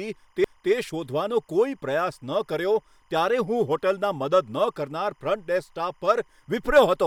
તે શોધવાનો કોઈ પ્રયાસ ન કર્યો ત્યારે હું હોટલના મદદ ન કરનાર ફ્રન્ટ ડેસ્ક સ્ટાફ પર વિફર્યો હતો.